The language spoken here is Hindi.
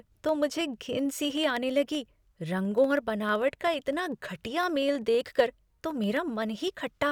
तो मुझे घिन सी ही आने लगी। रंगों और बनावट का इतना घटिया मेल देखकर, तो मेरा मन ही खट्टा